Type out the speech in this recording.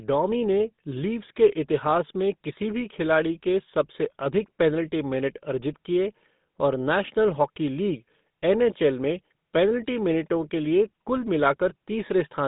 डोमी ने लीफ़्स के इतिहास में किसी भी खिलाड़ी के सबसे अधिक पेनल्टी मिनट अर्जित किए और नेशनल हॉकी लीग, एनएचएल में पेनल्टी मिनटों के लिए कुल मिलाकर तीसरे स्थान